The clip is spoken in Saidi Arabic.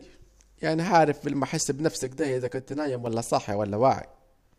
يعني عارف لما احس بنفسي اكده إزا كنت نايم ولا صاحي ولا واعي